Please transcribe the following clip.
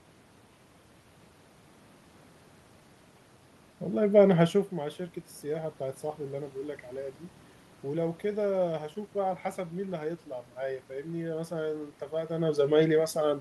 والله بقى انا هشوف مع شركة السياحة بتاعت صاحبي اللي انا بقولك عليها دي ولو كده هشوف بقى على حسب مين اللي هيطلع معايا فاهمني مثلا اتفقت انا وزمايلي مثلا